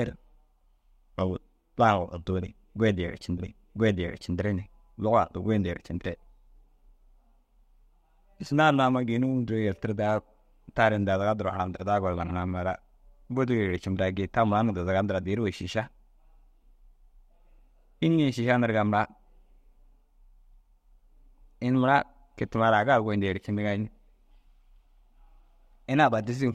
ru agu daawo hundu ni goyindu yercindire ni lugaa hundu goyindu yercidire. amma gênuu duro yertirdaa tar ini dazaga duro harandirdaa gor ginna amma ara bôdogi ru yercindiraa gii ta mura na dazaga nduraa dêroo šiša. Înni ini šiša ndirigaa mura? Ini mura ke- i tumaraa aga ru goyindu yercindigaa înni? Ini aba dizii